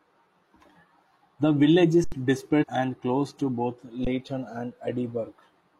The village is dispersed and close to both Leiston and Aldeburgh.